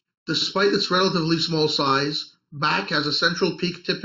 Despite its relatively small size, Back has a central peak